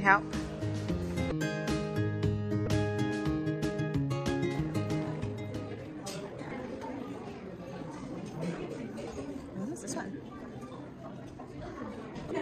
help?